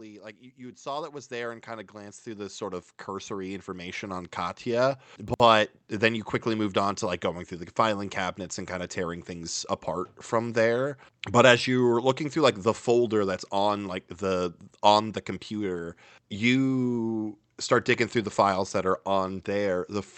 like, you, you saw that was there and kind of glanced through the sort of cursory information on Katya, but then you quickly moved on to, like, going through the filing cabinets and kind of tearing things apart from there. But as you were looking through, like, the folder that's on, like, the, on the computer, you start digging through the files that are on there, the